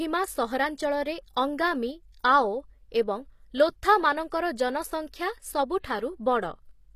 କୋହିମା ସହରାଞ୍ଚଳରେ ଅଙ୍ଗାମୀ, ଆଓ ଏବଂ ଲୋଥାମାନଙ୍କର ଜନସଂଖ୍ୟା ସବୁଠାରୁ ବଡ଼ ।